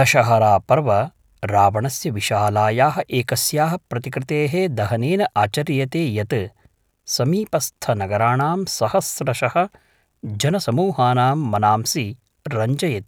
दशहरापर्व रावणस्य विशालायाः एकस्याः प्रतिकृतेः दहनेन आचर्यते यत् समीपस्थनगराणां सहस्रशः जनसमूहानां मनांसि रञ्जयति।